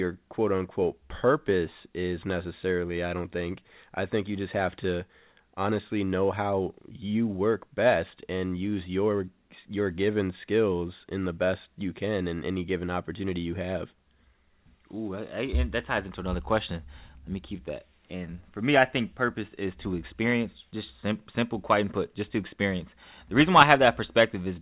your quote unquote purpose is necessarily, I don't think. I think you just have to honestly know how you work best and use your your given skills in the best you can in any given opportunity you have. Ooh, I, I, and that ties into another question. Let me keep that. And for me, I think purpose is to experience, just sim- simple, quiet input, just to experience. The reason why I have that perspective is